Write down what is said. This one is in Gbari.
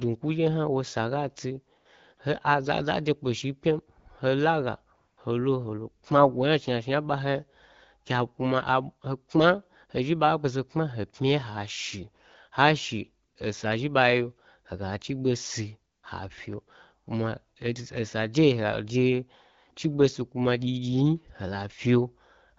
duku ɗye hna wosa ga tsi, he, azaza de kpe shi’ pyi m, he laga helo helo kpma go yna shna shna ɓahe, ko a kuma abi he kpma. He zhi ɓa zo kpma he pmyiye ha shi-ha shi esa zhi ɓa yi’ o hega chigbe sii ha fyo, kuma ede esa de yo, hega do-chigbe si kuma ɗyi ɗyi nyi nyi, he la-fyo-hega